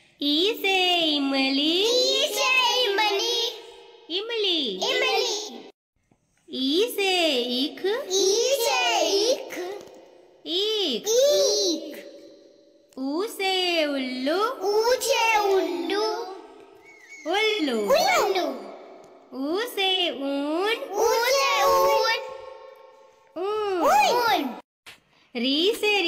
ई से इमली ई से इमली इमली इमली ई से ईख ई से ईख ईख ईख से उल्लू ऊ से उल्लू उल्लू उल्लू ऊ से ऊन ऊ से ऊन ऊन री से